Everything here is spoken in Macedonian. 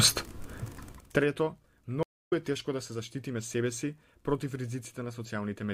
Трето, многу е тешко да се заштитиме си против ризиците на социјалните